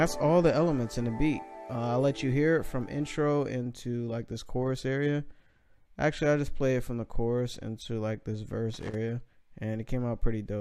that's all the elements in the beat uh, I'll let you hear it from intro into like this chorus area actually I just play it from the chorus into like this verse area and it came out pretty dope